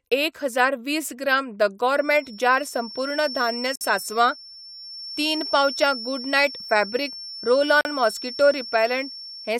एक हजार वीस ग्राम द गॉरमेट जार संपूर्ण धान्य सासवां, तीन पाउचां Good Knight fabric roll on mosquito repellent हें